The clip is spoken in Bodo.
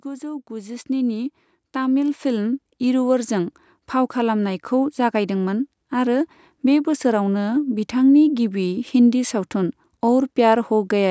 जिगुजौ गुजिस्निनि तामिल फिल्म इरुवरजों फाव खालामनायखौ जागायदोंमोन आरो बे बोसोरावनो बिथांनि गिबि हिंदी सावथुन और प्यार हो